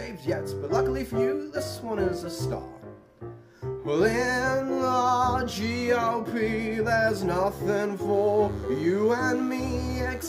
saved yet? But luckily for you, this one is a star. Well, in the GOP, there's nothing for you and me